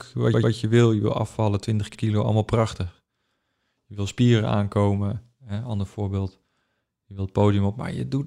wat je wil. Je wil afvallen, 20 kilo, allemaal prachtig. Je wil spieren aankomen, hè, ander voorbeeld je wilt het podium op, maar je doet